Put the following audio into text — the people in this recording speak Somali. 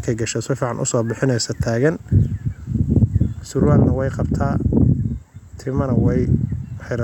ay gasho sifican uso bixineysa tagan suurwalna wey qabta timanaya wey